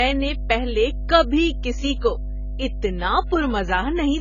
میں نے پہلے کبھی کسی کو اتنا پُر مزاح نہیں